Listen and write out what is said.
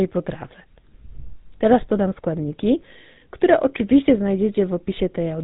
potrawy. Teraz podam składniki, które oczywiście znajdziecie w opisie tej